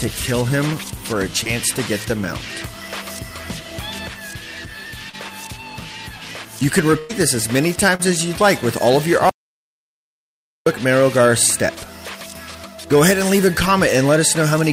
to kill him for a chance to get the mount. You can repeat this as many times as you'd like with all of your heroic Marrowgar step. Go ahead and leave a comment and let us know how many